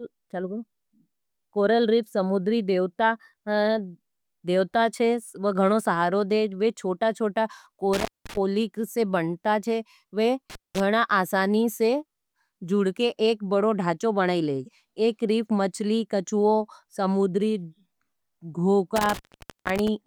Coral reef, समुदरी देवता देवता छे। वो घणो सहारो देज, वे छोटा-छोटा, कोरल पोलिक से बनता छे, वे घणा आसानी से जुड़के एक बड़ो ढांचों बनाई लेज। एक रिफ मछली, कच्छूओ, समुंदरी, घोका,